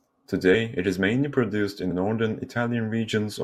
Today, it is mainly produced in northern Italian regions